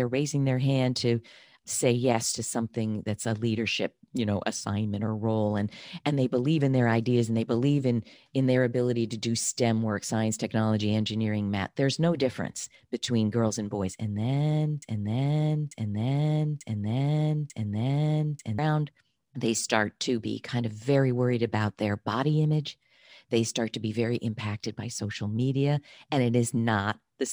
they're raising their hand to say yes to something that's a leadership you know assignment or role and and they believe in their ideas and they believe in in their ability to do stem work science technology engineering math there's no difference between girls and boys and then underground they start to be kind of very worried about their body image they start to be very impacted by social media and it is not the